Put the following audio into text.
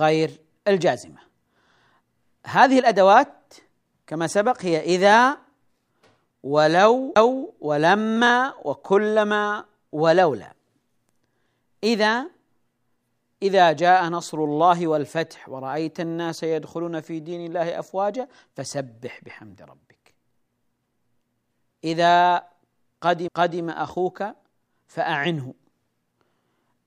غير الجازمة. هذه الأدوات كما سبق هي إذا ولو ولما وكلما ولولا. إذا إذا جاء نصر الله والفتح ورأيت الناس يدخلون في دين الله أفواجا فسبح بحمد ربك. إذا قدم أخوك فأعنه